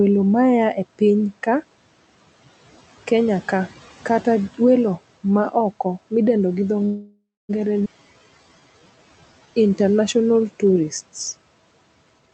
welo maya e piny kae kenya ka kata welo ma oko midendo gi dho ng'ere international tourists